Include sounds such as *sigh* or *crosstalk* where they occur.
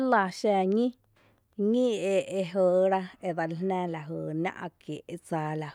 Jélⱥ xañí, ñí e *hesitation* ñí edseli jnⱥ e jɇɇrá lajy nⱥ’ kiee’dsa, nⱥ’